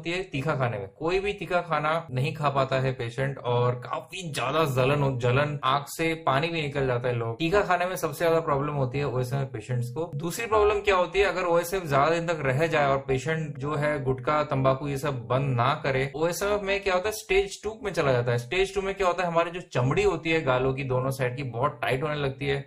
होती है तीखा खाने में कोई भी तीखा खाना नहीं खा पाता है पेशेंट और काफी ज्यादा जलन हो जलन आंख से पानी भी निकल जाता है लोग तीखा खाने में सबसे ज्यादा प्रॉब्लम होती है ओएसएमएफ पेशेंट्स को दूसरी प्रॉब्लम क्या होती है अगर ओएसएमएफ ज्यादा दिन तक रह जाए और पेशेंट जो है गुटखा तंबाकू ये सब बंद ना करे एफ में क्या होता है स्टेज टू में चला जाता है स्टेज टू में क्या होता है हमारी जो चमड़ी होती है गालों की दोनों साइड की बहुत टाइट होने लगती है